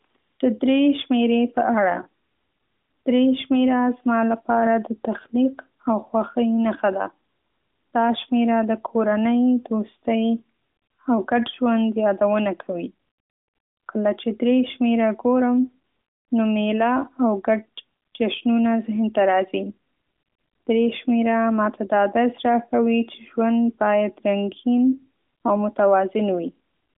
د ۳ شمېرې په اړه: ۳ شمېره زما لپاره د تخلیق او خوښۍ نښه ده. دا شمېره د کورنۍ، دوستۍ، او ګډ ژوند یادونه کوي. کله چې ۳ شمېره ګورم، نو میله او ګډ جشنونه ذهن ته راځي. ۳ شمېره ماته دا درس راکوي چې ژوند باید رنګین او متوازن وي.